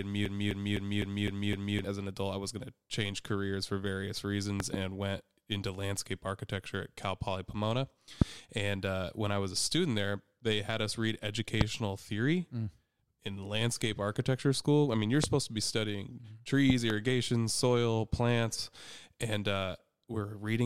as an adult I was going to change careers for various reasons and went into landscape architecture at Cal Poly Pomona. And uh, when I was a student there, they had us read educational theory. Mm. In landscape architecture school, I mean, you're supposed to be studying mm-hmm. trees, irrigation, soil, plants, and uh, were reading